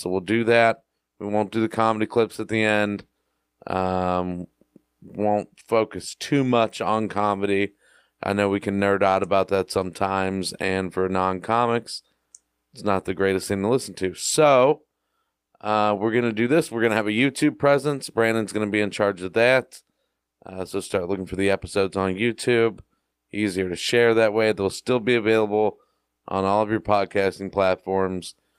So we'll do that. We won't do the comedy clips at the end. Um, won't focus too much on comedy. I know we can nerd out about that sometimes, and for non comics, it's not the greatest thing to listen to. So, uh, we're going to do this. We're going to have a YouTube presence. Brandon's going to be in charge of that. Uh, so, start looking for the episodes on YouTube. Easier to share that way. They'll still be available on all of your podcasting platforms.